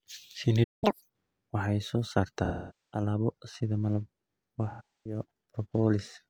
Shinnidu waxay soo saartaa alaabo sida malab, wax, iyo propolis.